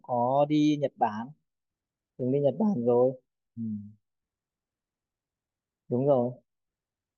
có đi Nhật Bản từng đi Nhật Bản rồi ừ, đúng rồi